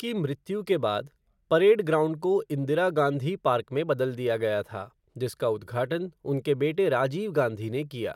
मृत्यु के बाद, परेड ग्राउंड को इंदिरा गांधी पार्क में बदल दिया गया था, जिसका उद्घाटन उनके बेटे राजीव गांधी ने किया।